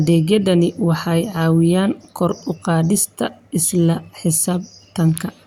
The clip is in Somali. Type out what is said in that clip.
Adeegyadani waxay caawiyaan kor u qaadista isla xisaabtanka.